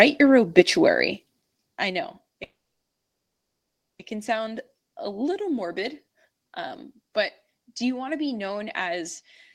Write your obituary. I know it can sound a little morbid, um, but do you want to be known as